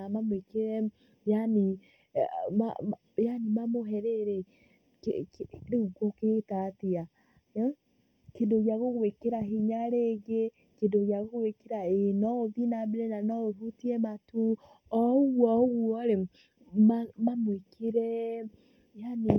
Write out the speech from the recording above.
mamwĩkĩre, yaani mamũhe rĩrĩ, kĩndũ gĩa gũgwĩkĩra hinya rĩngĩ, no ũthiĩ na mbere na no ũhutie matu, o ũguo o ũguo rĩ mamwĩkĩre yaani